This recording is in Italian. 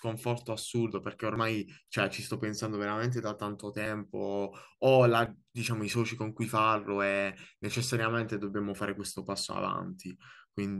sconforto assurdo perché ormai, cioè, ci sto pensando veramente da tanto tempo, ho la- diciamo, i soci con cui farlo e necessariamente dobbiamo fare questo passo avanti. Quindi,